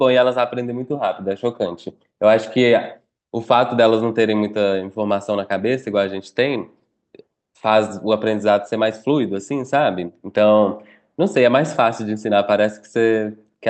bom e elas aprendem muito rápido, é chocante. Eu acho que o fato delas não terem muita informação na cabeça, igual a gente tem, faz o aprendizado ser mais fluido, assim, sabe? Então, não sei, é mais fácil de ensinar. Parece que você, que